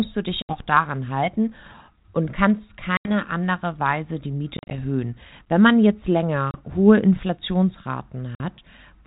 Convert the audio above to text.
musst du dich auch daran halten und kannst keine andere Weise die Miete erhöhen. Wenn man jetzt länger hohe Inflationsraten hat,